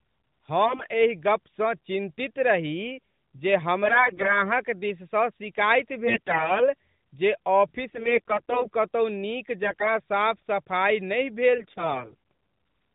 हमरा एहि गपसँ चिन्तित रही जे हमरा ग्राहक दिससँ सिकाइत भेटल जे ऑफिसमे कतहुँ कतहुँ नीक जकाँ साफ सफाइ नहि भेल छल।